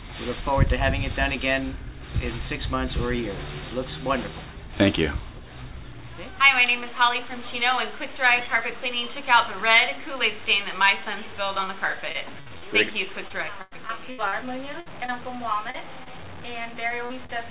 We look forward to having it done again in six months or a year. It looks wonderful. Thank you. Hi, my name is Holly from Chino, and Quick Dry Carpet Cleaning took out the red Kool-Aid stain that my son spilled on the carpet. Thank you, Quick Dry Carpet Cleaning. I'm Pilar Munoz, and I'm from Walnut, and Barry always does